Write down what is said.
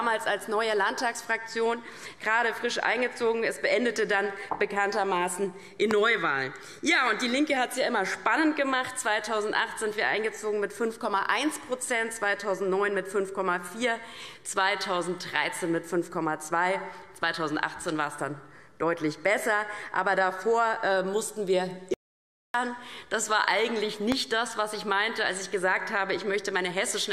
damals als neue Landtagsfraktion, gerade frisch eingezogen. Es beendete dann bekanntermaßen in Neuwahlen. Ja, und DIE LINKE hat es ja immer spannend gemacht. 2008 sind wir eingezogen mit 5,1 2009 mit 5,4 2013 mit 5,2 2018 war es dann deutlich besser. Aber davor äh, mussten wir zittern. Das war eigentlich nicht das, was ich meinte, als ich gesagt habe, ich möchte meine hessischen